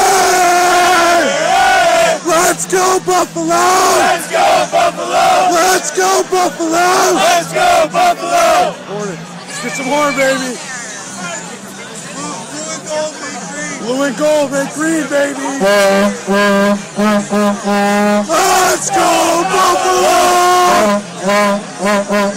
Let's go Buffalo! Let's go Buffalo! Let's go Buffalo! Let's go Buffalo! Hornet. Let's get some horn, baby. Blue and gold, red green, baby. Let's go Buffalo! Let's go Buffalo!